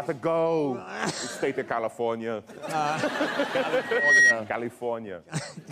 to go. State of California. Uh, California. California.